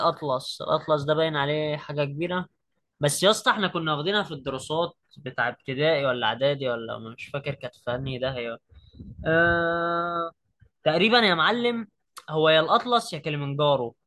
الاطلس الاطلس ده باين عليه حاجه كبيره بس يا اسطى احنا كنا واخدينها في الدراسات بتاع ابتدائي ولا اعدادي ولا مش فاكر كانت في انهي ده هي أه... تقريبا يا معلم هو يا الاطلس يا كليمنجارو